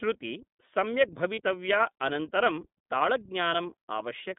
श्रुति सम्यक् भवितव्या अनन्तरं ताळज्ञानम् आवश्यकम्